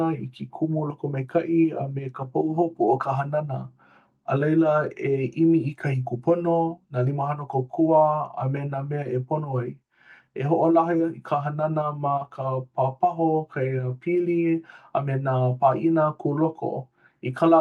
i ke kumu lokomaikaʻi a me ka pahuhopu o ka hanana. A laila, e ʻimi i kahi kūpono, nā limahana kōkua, a me nā mea e pono ai. E hoʻolaha i ka hanana ma ka pāpaho kaiapili a me nā pāʻina kūloko. I ka lā